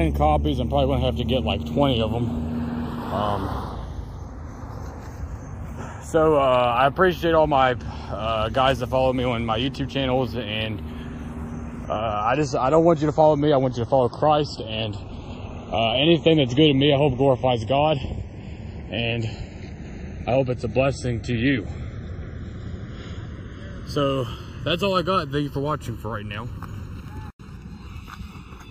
10 copies. I'm probably going to have to get like 20 of them. Um, so uh, I appreciate all my uh, guys that follow me on my YouTube channels. And uh, I just, I don't want you to follow me. I want you to follow Christ. And anything that's good in me, I hope glorifies God. And I hope it's a blessing to you. So that's all I got. Thank you for watching for right now.